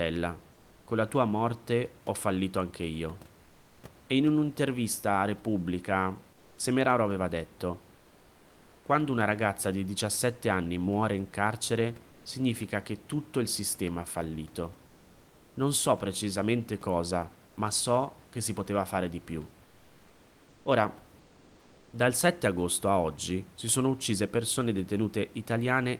Donatella, con la tua morte ho fallito anche io. E in un'intervista a Repubblica, Semeraro aveva detto, quando una ragazza di 17 anni muore in carcere, significa che tutto il sistema ha fallito. Non so precisamente cosa, ma so che si poteva fare di più. Ora, dal 7 agosto a oggi si sono uccise persone detenute italiane